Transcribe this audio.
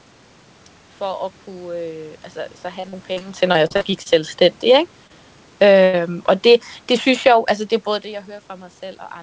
for at kunne øh, altså, så have nogle penge til, når jeg så gik selvstændig. Ikke? Øhm, og det, det synes jeg jo, altså det er både det, jeg hører fra mig selv og